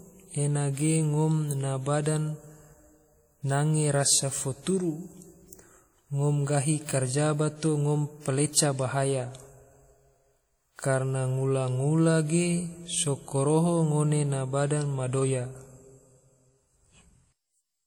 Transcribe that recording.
ena ge ngom na bada nange rasa futuru, ngom gahi karja bato ngom paleca bahaya, karna ngula-ngula ge so koroho ngom na bada ma doya